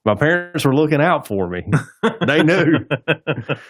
My parents were looking out for me. they knew.